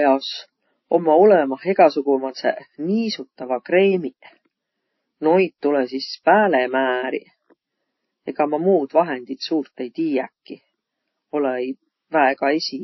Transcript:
jaos ommaq olõmah egäsugumadsõq niisutavaq kreemiq. Noid tuõ sis pääle määriq. Ega ma muud vahendit suurt ei tiiäkiq. Olõ-i esi väega